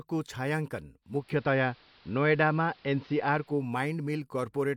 छायाङ्कन मुख्यतया नोएडामा एनसिआरको माइन्डमिल कर्पोरेट